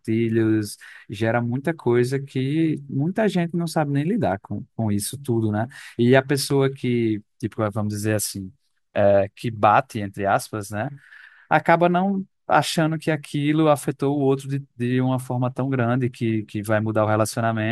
gatilhos, gera muita coisa que muita gente não sabe nem lidar com, com isso tudo, né? E a pessoa que, tipo, vamos dizer assim, é, que bate, entre aspas, né? acaba não achando que aquilo afetou o outro de, de uma forma tão grande que, que vai mudar o relacionamento,